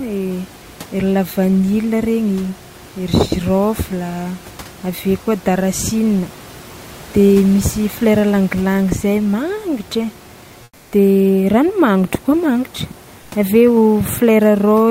e- ery lavanila regny, ery girofle, avy eo koa darasina, de misy folera ylang-ylang zay mangitra de ranomangitra koa mangitra, avy eo folera raozy